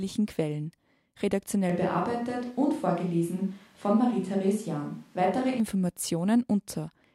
Quellen, redaktionell bearbeitet und vorgelesen von Marie-Therese Jahn. Weitere Informationen unter